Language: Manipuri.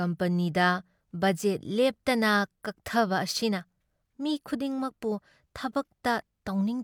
ꯀꯝꯄꯅꯤꯗ ꯕꯗꯖꯦꯠ ꯂꯦꯞꯇꯅ ꯀꯛꯊꯕ ꯑꯁꯤꯅ ꯃꯤ ꯈꯨꯗꯤꯡꯃꯛꯄꯨ ꯊꯕꯛꯇ ꯇꯧꯅꯤꯡꯗꯕ